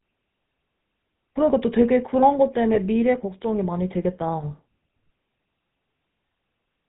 그러니까 또 되게 그런 것 때문에 미래 걱정이 많이 되겠다.